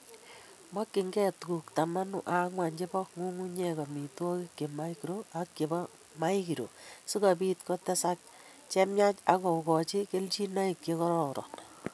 makyingei tuguuk taman ak ang'wan che po ng'ung'unyek, amitwogik che makro ak che po maikro, si kobiit kotesak che myach ak kogooch keljinoik che korooron.